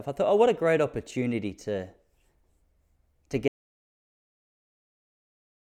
I thought, Oh, what a great opportunity to. To get week?